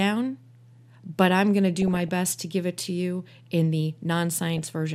down but I'm going to do my best to give it to you in the non science version.